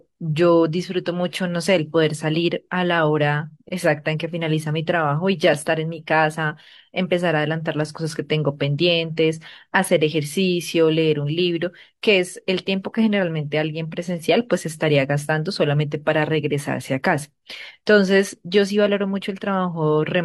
yo disfruto mucho, no sé, el poder salir a la hora exacta en que finaliza mi trabajo y ya estar en mi casa, empezar a adelantar las cosas que tengo pendientes, hacer ejercicio, leer un libro que es el tiempo que generalmente alguien presencial pues estaría gastando solamente para regresarse a casa. Entonces, yo sí valoro mucho el trabajo